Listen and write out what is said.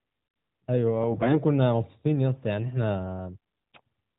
ايوه أه، وبعدين كنا مبسوطين يا اسطى يعني احنا